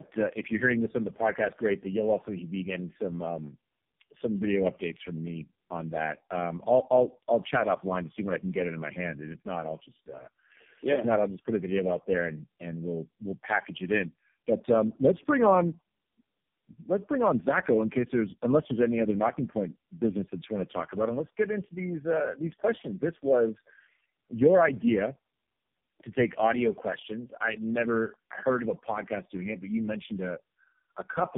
uh, if you're hearing this on the podcast, great. But you'll also be getting some um, some video updates from me on that. Um, I'll I'll I'll chat offline to see when I can get it in my hand, and if not, I'll just uh, yeah. if not, I'll just put a video out there and and we'll we'll package it in. But um, let's bring on let's bring on Zacho in case there's unless there's any other nocking point business that you want to talk about, and let's get into these uh, these questions. This was your idea to take audio questions. I'd never heard of a podcast doing it, but you mentioned a a couple.